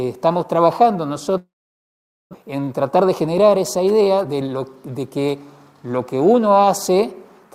estamos trabajando nosotros en tratar de generar esa idea de, lo, de que lo que uno hace,